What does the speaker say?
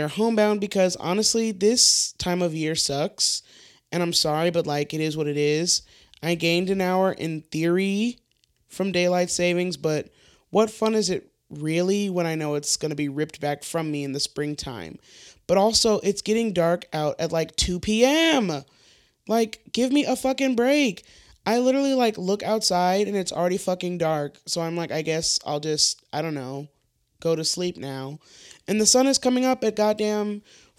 they're homebound because honestly, this time of year sucks. And I'm sorry, but like, it is what it is. I gained an hour in theory from daylight savings, but what fun is it really when I know it's going to be ripped back from me in the springtime? but also it's getting dark out at like 2 p.m. Like, give me a fucking break. I literally like look outside and it's already fucking dark. So I'm like, I guess I'll just, I don't know, go to sleep now. And the sun is coming up at goddamn